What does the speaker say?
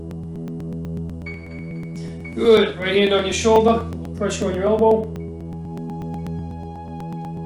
your shoulder, pressure on your elbow.